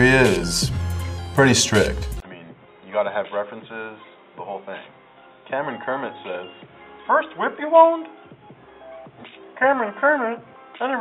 is pretty strict. I mean, you gotta have references, the whole thing. Cameron Kermit says, First whip you owned? Cameron Kermit? Any